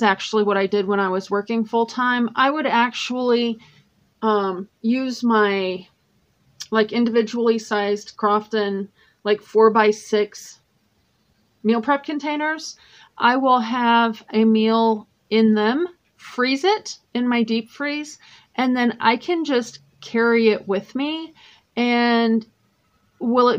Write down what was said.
actually what I did when I was working full time, I would actually um, use my like individually sized Crofton like four by six meal prep containers. I will have a meal in them, freeze it in my deep freeze, and then I can just carry it with me. And will it